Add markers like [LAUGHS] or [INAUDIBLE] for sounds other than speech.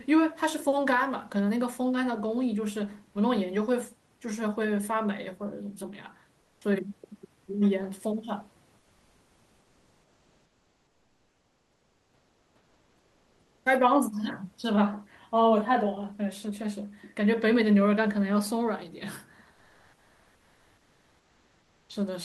因为它是风干嘛，可能那个风干的工艺就是不弄盐就会就是会发霉或者怎么样，盐风上，腮帮子 [LAUGHS] 是吧？哦，我太懂了，嗯，是确实，感觉北美的牛肉干可能要松软一点。[LAUGHS] 是的，